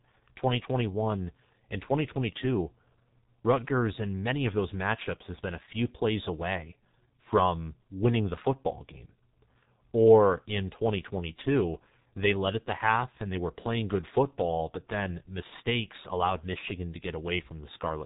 2021, and 2022, Rutgers in many of those matchups has been a few plays away from winning the football game. Or in 2022, they led at the half and they were playing good football, but then mistakes allowed Michigan to get away from the Scarlet